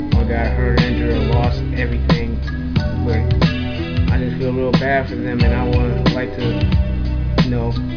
or got hurt, injured, or lost everything. But I just feel real bad for them, and I want